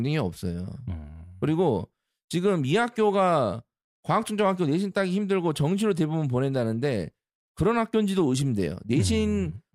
경쟁이 없어요. 음. 그리고 지금 이 학교가 과학중점학교 내신 따기 힘들고 정시로 대부분 보낸다는데 그런 학교인지도 의심돼요. 내신 음.